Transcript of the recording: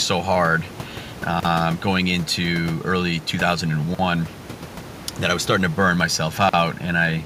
so hard um, going into early 2001 that I was starting to burn myself out, and I